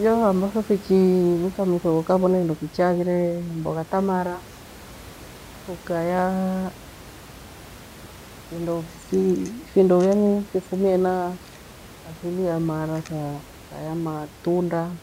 Vijo ambavyo vichavicha mitho ghavone kindo kicha haghire mbogha ta mara ukaya vindo vivumie hena athili ya mara tha matunda